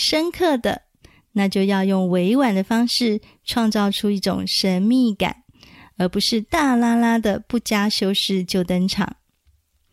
深刻的，那就要用委婉的方式创造出一种神秘感，而不是大拉拉的不加修饰就登场。